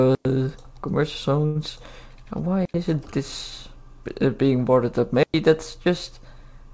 commercial zones. And why isn't this uh, being boarded up? Maybe that's just